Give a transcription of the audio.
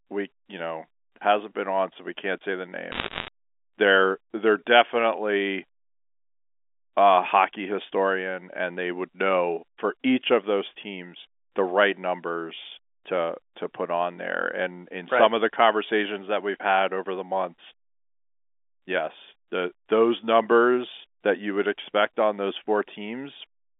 we you know hasn't been on, so we can't say the name. They're they're definitely a hockey historian, and they would know for each of those teams the right numbers to to put on there. And in right. some of the conversations that we've had over the months, yes, the those numbers that you would expect on those four teams